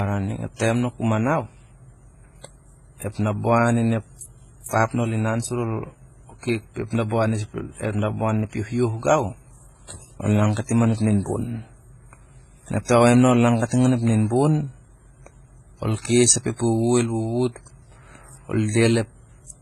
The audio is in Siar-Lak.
baran niag, ep taim na ka manace, ep nabawan inep ap na ol inan, kep ep naawan ia ep yuh yuh gau, inan katim anen ep nenbun. Ep taim na ol inan katung onep nen ban, ol kes ap ep wuwu el wuwut, ol deel ep,